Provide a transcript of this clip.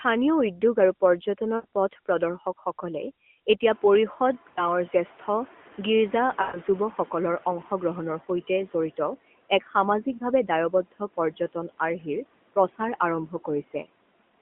স্থানীয় উদ্যোগ আৰু পৰ্যটনৰ পথপ্ৰদৰ্শকসকলে এতিয়া পৰিষদ, গাঁৱৰ জ্যেষ্ঠ, গীৰ্জা যুৱসকলৰ অংশগ্ৰহণৰ সৈতে জড়িত এক সামাজিকভাৱে দায়বদ্ধ পৰ্যটন আৰ্হিৰ প্ৰচাৰ আৰম্ভ কৰিছে।